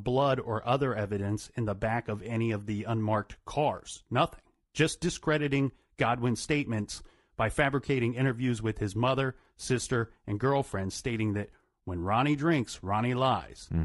blood or other evidence in the back of any of the unmarked cars. Nothing. Just discrediting Godwin's statements by fabricating interviews with his mother, sister, and girlfriend, stating that when Ronnie drinks, Ronnie lies.